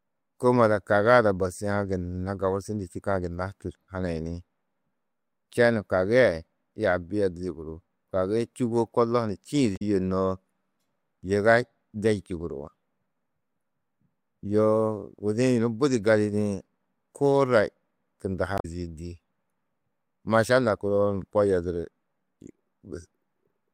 Kômo ada kagaa ada bosiã gunna gaburtundu čîkã gunna hanayini, čenu kagi a yaabi a di yuguruu. Kagi čûwo kollo hunu čîĩ čîie noo, yiga de yuguruú, yoo gudi-ĩ yunu budi gali yidĩ, kuur a tunda ha nûridiyindi, maša nakuroo ni ko yoduri,